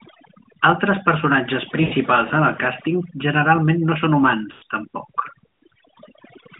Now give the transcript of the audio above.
Altres personatges principals en el càsting generalment no són humans, tampoc.